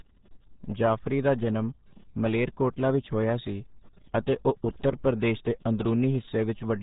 ਜਾਫਰੀ ਦਾ ਜਨਮ ਮਾਲੇਰਕੋਟਲਾ ਵਿੱਚ ਹੋਇਆ ਸੀ ਅਤੇ ਉਹ ਉੱਤਰ ਪ੍ਰਦੇਸ਼ ਦੇ ਅੰਦਰੂਨੀ ਹਿੱਸੇ ਵਿੱਚ